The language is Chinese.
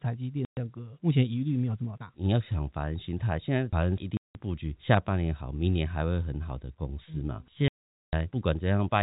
台积电样？目前疑虑没有这么大。你要想法人心态，现在法人一定布局下半年好，明年还会很好的公司嘛。现来，不管怎样，拜